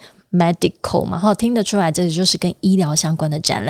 medical 嘛，好听得出来，这就是跟医疗相关的展